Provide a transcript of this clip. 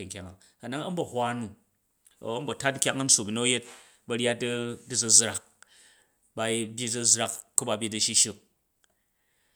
nkang a, sanan a̱nba̱hwa nu an a̱mbatat nkyang u̱ a̱n tsuup i nu a yet ba̱ryat du̱zuzrak, ba yei byi du̱zuzrak ku ba byi du̱shishik